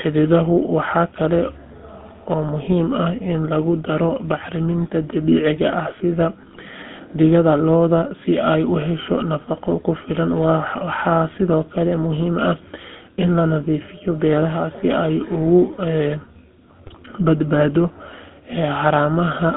xididato waxaa kale oo muhiim ah in lagu daro bacriminta dabiiciga ah sida digada lo’da si ay u hesho nafaqo ku filan waxaa sidoo kale muhiim ah in la nadiifiyo beeraha si ay uga badbaado haramaha